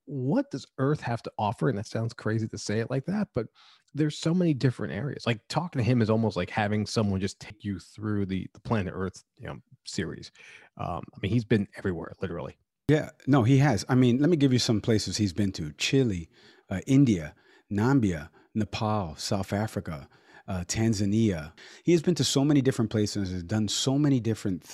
what does Earth have to offer? And that sounds crazy to say it like that, but there's so many different areas. Like talking to him is almost like having someone just take you through the the Planet Earth you know, series. Um, I mean, he's been everywhere, literally. Yeah, no, he has. I mean, let me give you some places he's been to: Chile, uh, India, Namibia, Nepal, South Africa, uh, Tanzania. He has been to so many different places, has done so many different